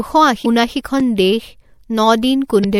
দুশ আশীখন ঊনাশীখন দেশ, ন দিন, হীনডেঢ়ি